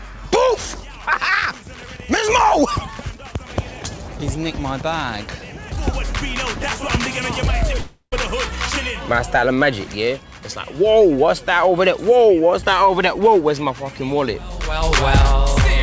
He's nicked my bag. My style of magic, yeah? It's like, whoa, what's that over there? Whoa, what's that over there? Whoa, where's my fucking wallet? Well, well.